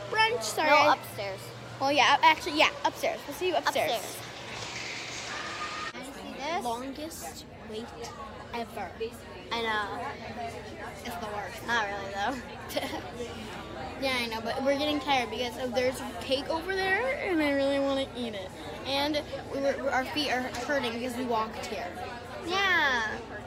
brunch. Sorry. No, upstairs. Well, yeah, actually, yeah, upstairs. We'll see you upstairs. upstairs. Longest wait ever. I know. Uh, it's the worst. Not really, though. Yeah, I know, but we're getting tired because there's cake over there, and I really want to eat it. And our feet are hurting because we walked here. Yeah.